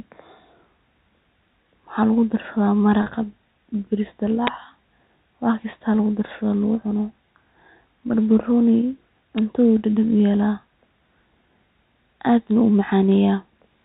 waxaa lagu darsadaa maraqa bariis dallaca ,wax kistaa lagu darsadaa lagu cuno, barbarooni cuntada uu dhadhan u yelaa ,aad buu u macaneyaa.